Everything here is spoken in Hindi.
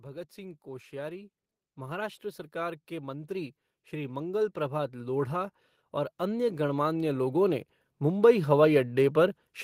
भगत सिंह कोश्यारी, महाराष्ट्र सरकार के मंत्री, श्री मंगल प्रभात लोढ़ा और अन्य गणमान्य लोगों ने मुंबई हवाई अड्डे पर श्री